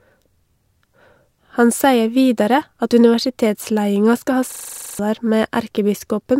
Han seier vidare at universitetsleiinga skal ha samtalar med erkebiskopen